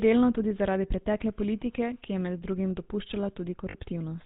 delno tudi zaradi pretekle politike, ki je med drugim dopuščala tudi koruptivnost.